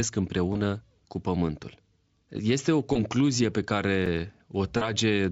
împreună cu pământul. Este o concluzie pe care o trage